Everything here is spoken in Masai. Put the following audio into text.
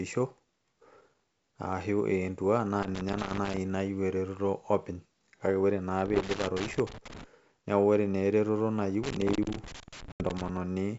eisho aashu ee entua naa ninye naa naaji nayieu eretoto openy kake ore naa piidip atoisho neku naa ore eretoto nayieu neiu entomononi